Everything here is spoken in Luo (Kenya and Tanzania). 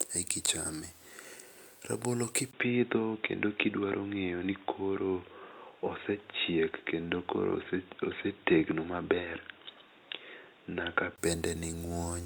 eka ichame. Rabolo ki ipidho kendo ki idwaro ng'eyo ni koro osechiek kendo osetegno ma ber nyaka dende ni ngwony